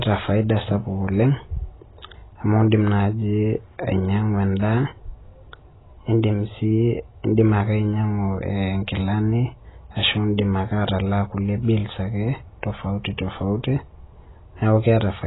faida sapuk oleng, amu idim naji ainyang'u endaa, nidim si idim ake ainyang'u nkilani ashu idim ake atalaa kulie bills ake tofauti tofauti, neeku keeta